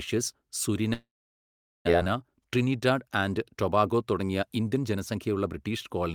Mauritius, Suriname, Guyana, Trinidad and Tobago തുടങ്ങിയ Indian ജനസംഖ്യയുള്ള British